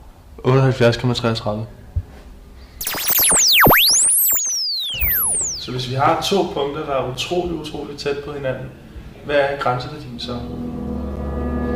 hvis vi har to punkter, der er utrolig, utrolig tæt på hinanden, hvad er grænseværdien så?